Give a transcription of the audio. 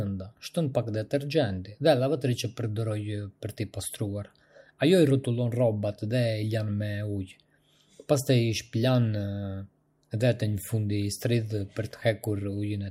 brenda, shton pak detergjent dhe lavatriçja përdor ujë për t'i pastruar. Ajo i rrotullon rrobat dhe i lan me ujë, pastaj i shpëlan dhe në fund i shtrydh për të hequr ujin